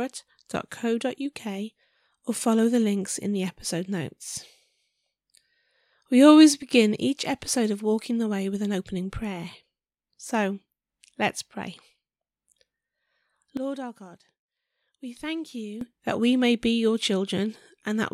rayborrett.co.uk or follow the links in the episode notes. We always begin each episode of Walking the Way with an opening prayer. So, Let's pray. Lord our God, we thank you that we may be your children and that